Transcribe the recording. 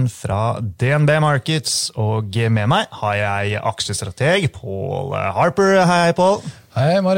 fra DNB Markets, og med meg har jeg aksjestrateg Paul Harper. Hei, Paul. Hei,